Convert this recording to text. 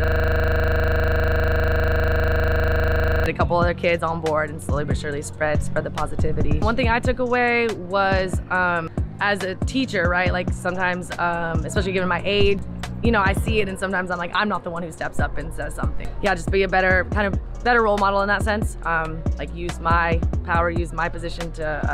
a couple other kids on board and slowly but surely spread spread the positivity. One thing I took away was um, as a teacher, right? Like sometimes, um, especially given my age, you know, I see it and sometimes I'm like, I'm not the one who steps up and says something. Yeah, just be a better, kind of better role model in that sense. Um, like use my power, use my position to